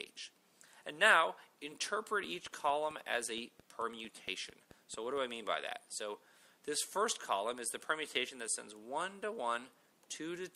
VH. And now, interpret each column as a permutation. So what do I mean by that? So this first column is the permutation that sends 1 to 1 2 to